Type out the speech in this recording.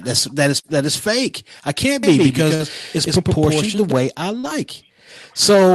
That's, that is, that is fake. I can't be because it's proportioned the way I like. So